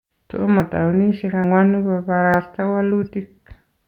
Tomo towunishek angwanu kobarasta walutik